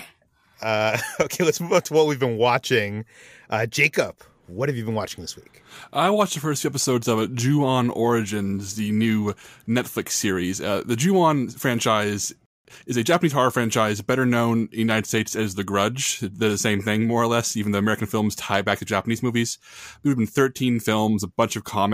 Uh, okay, let's move on to what we've been watching. Uh, Jacob, what have you been watching this week? I watched the first few episodes of Ju On Origins, the new Netflix series. Uh, the Ju On franchise is a Japanese horror franchise better known in the United States as The Grudge. They're the same thing, more or less. Even the American films tie back to Japanese movies. There have been 13 films, a bunch of